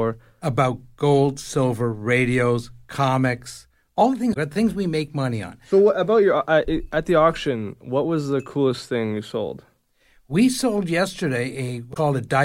for. About gold, silver, radios, comics, all the things Bogart, things we make money on. So, what about your, uh, at the auction, what was the coolest thing you sold? We sold yesterday a what called a diving